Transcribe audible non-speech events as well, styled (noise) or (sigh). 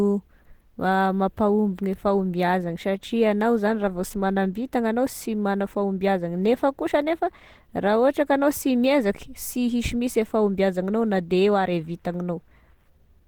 (hesitation) mampahomby gne fahombiazany satria zany anao raha vao sy magnam-bitany agnao sy magna fahombiazana, nefa kosa nefany raha ohatry ka agnao sy miezaky, sy hisy misy e fahombiazananao na de eo ara e vintagninao.